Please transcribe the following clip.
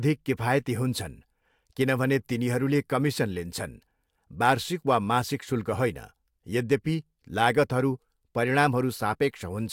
अधिक किफायती हुन्छन् किनभने तिनीहरूले कमिसन लिन्छन्, वार्षिक वा मासिक शुल्क होइन, यद्यपि लागतहरू परिणामहरू सापेक्ष हुन्छन्।